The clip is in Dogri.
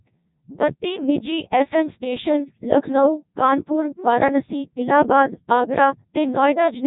बत्ती निजी ऐफ्फ.ऐम्म. स्टेशन लखनऊ, कानपुर, वाराणसी, इलाहाबाद, आगरा ते नोएडा